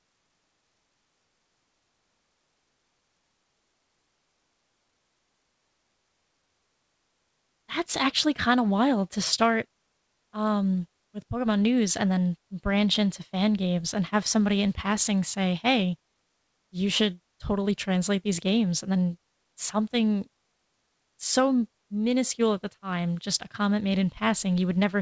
That's actually kind of wild to start um with Pokemon news and then branch into fan games and have somebody in passing say, hey, you should totally translate these games. And then something so minuscule at the time, just a comment made in passing, you would never